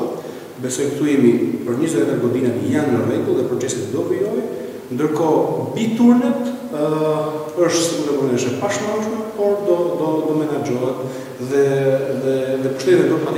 besoj këtu jemi për 20 godina godinat janë në regull dhe proceset do vjojë, ndërko biturnet është së të mërë e pashmashme, por do, do, do menagjohet dhe, dhe, dhe pushtetet do pati